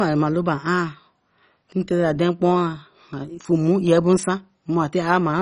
bae ann, adenkpoor ra fu nmu wen bo san mai till amai